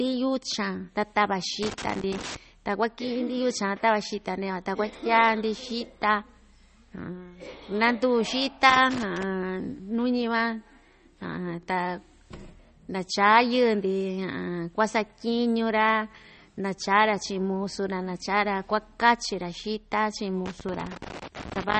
yuchan ta tava xita‑ndi ta kuaki'in‑ndi yuchan tava xita‑ndi van ta kuatyaa‑ndi xita nandu xita nuñi van ta nachaa yɨɨ‑ndi kuasatyiñu‑ra nachaa‑ra chi'in musu na nachaa‑ra kuakachi‑ra xita chi'in musu‑ra sava'a‑ndi